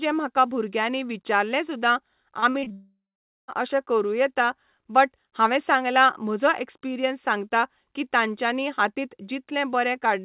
जे म्हाका भुंरग्यानी विचारल्ले सुदां आमी अशें करूं येता बट हांवें सांगलां म्हजो एक्सपिर्यन्स सांगता की तांच्यानी हातीत जितलें बरें